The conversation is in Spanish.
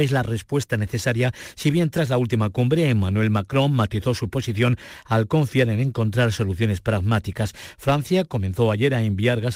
es la respuesta necesaria, si bien tras la última cumbre Emmanuel Macron matizó su posición al confiar en encontrar soluciones pragmáticas. Francia comenzó ayer a enviar gas